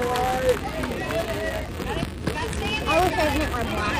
I wish I didn't wear black